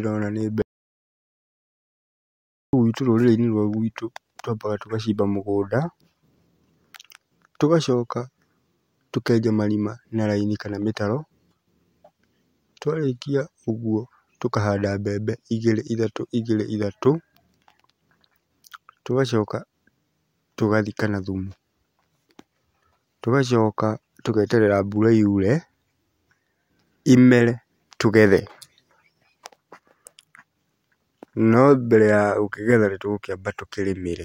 ndĩrona nĩ gwitũ, rũrĩrĩ-inĩ rwa gwitũ twambaga tũgacimba mũgũnda, tũgacoka tũkenja marima na raini kana mĩtaro. Twarĩkia ũguo tũkahanda mbembe igĩrĩ ithatũ, igĩrĩ ithatũ, tũgacoka tũgathika na thumu.T ũgacoka tũgeterera mbura yure imere tũgethe. No mbere ya gũkĩgetha nĩ tũgũkĩamba tũkĩrĩmĩre.